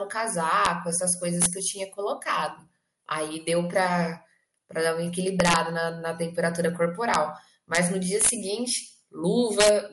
o casaco, essas coisas que eu tinha colocado. Aí deu para para dar uma equilibrada na, na temperatura corporal. Mas no dia seguinte, luva,